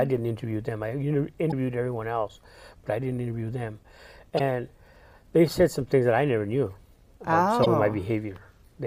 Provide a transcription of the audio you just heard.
didn't interview them. I inter- interviewed everyone else, but I didn't interview them. And they said some things that I never knew about oh. some of my oh. behavior. They